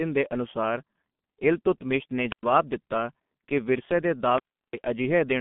ਦੇ ਅਨੁਸਾਰ, ਇਲਤੁਤਮਿਸ਼ ਨੇ ਜਵਾਬ ਦਿੱਤਾ ਕਿ ਵਿਰਸੇ ਦੇ ਦਾਅਵਿਆਂ ਅਜਿਹੇ ਦਿਨ